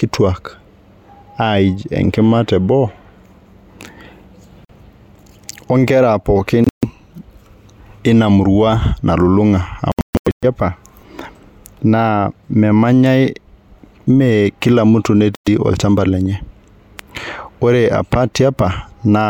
kituak aij enkima teboo onkera pookin inamurua nalulunga amu ore tiapa naa memanyae , mmee kila mtu netii olchamba lenye, ore apa tiapa naa